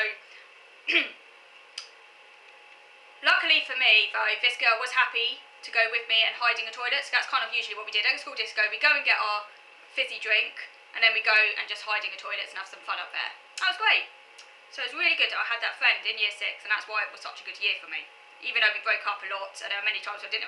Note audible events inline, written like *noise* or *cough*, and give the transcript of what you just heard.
*clears throat* Luckily for me though, this girl was happy to go with me and hiding a toilet, so that's kind of usually what we did at school disco. We go and get our fizzy drink, and then we go and just hiding the toilets and have some fun up there. That was great. So it was really good I had that friend in year six, and that's why it was such a good year for me. Even though we broke up a lot, and there were many times I didn't